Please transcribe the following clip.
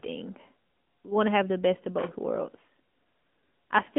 anything. We want to have the best of both worlds I still